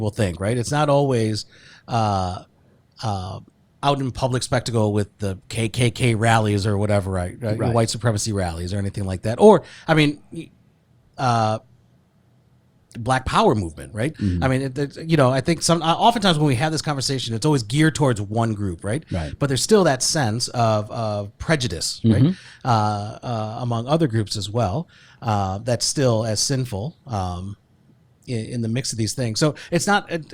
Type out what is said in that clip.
think, right? It's not always uh, uh, out in public spectacle with the KKK rallies or whatever, right? Uh, right? White supremacy rallies or anything like that. Or, I mean, uh, Black Power movement, right? Mm-hmm. I mean, it, it, you know, I think some uh, oftentimes when we have this conversation, it's always geared towards one group, right? Right. But there's still that sense of, of prejudice, mm-hmm. right, uh, uh, among other groups as well. Uh, that's still as sinful. Um, in, the mix of these things, so it's not it's